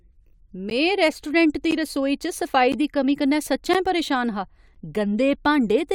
में रैस्टोरैंट दी रसोई च सफाई दी कमी कन्नै सच्चैं परेशान हा। गंदे भांडे